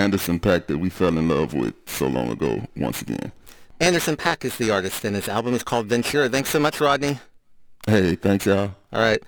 Anderson .Paak that we fell in love with so long ago. Once again, Anderson .Paak is the artist, and his album is called Ventura. Thanks so much, Rodney. Hey, thanks, y'all. All right.